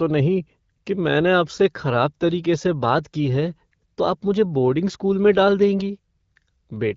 नहीं कि मैंने आपसे खराब तरीके से बात की है, तो आप मुझे बोर्डिंग स्कूल में डाल देंगी? बेटा